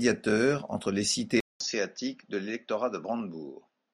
médiateur entre les cités hanséatiques et l'électorat de Brandebourg.